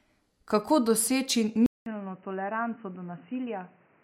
Kako doseči ničelno toleranco do nasilja?